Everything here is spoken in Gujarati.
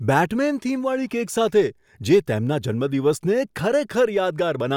બેટમેન થીમવાળી કેક સાથે, જે તેમના જન્મદિવસને ખરેખર યાદગાર